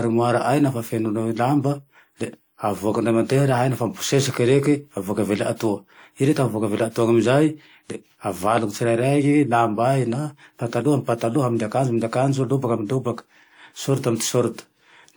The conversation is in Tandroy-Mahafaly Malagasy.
aromoaraay, naho fa feno lamba, le avoaky indray mandeha raha ine lafa bosesiky reke, avoaky ivelany atoa. I reke tafavoaky ivelany atoany amizay le avalony tsirairaiky lambay na pataloha amy ny pataloha, amy akanjo ny akanjo, ny lobaky amy lobaky, sôrita amy ty sôrita